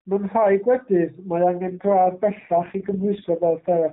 Mewn rhai gwledydd, mae angen gradd bellach i gymhwyso fel therapydd